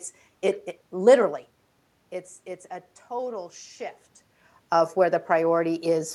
it's it, it literally it's it's a total shift of where the priority is